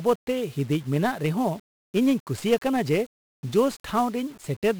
ᱵᱟᱵᱚᱫ ᱛᱮ ᱦᱤᱸᱫᱤᱡ ᱢᱮᱱᱟᱜ ᱨᱮᱦᱚ, ᱤᱧᱤᱧ ᱠᱩᱥᱤ ᱟᱠᱟᱱᱟ ᱡᱮ ᱡᱚᱥ ᱴᱷᱟᱶ ᱨᱮᱧ ᱥᱮᱴᱮᱨ